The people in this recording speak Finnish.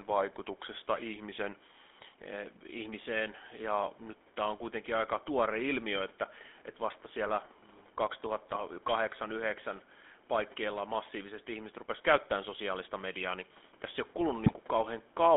vaikutuksesta ihmisen eh, ihmiseen, ja nyt tämä on kuitenkin aika tuore ilmiö, että, että vasta siellä 2008-2009 paikkeilla massiivisesti ihmiset rupesivat käyttämään sosiaalista mediaa, niin tässä ei ole kulunut niin kuin kauhean